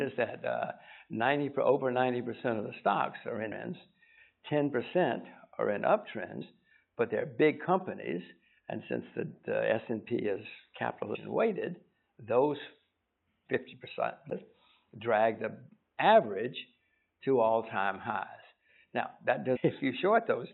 is that? Uh, 90 over 90% of the stocks are in downtrends, 10% are in uptrends, but they're big companies. And since the, the S&P is capitalization weighted, those 50%, is, drag the average to all time highs. Now, that doesn't if you short those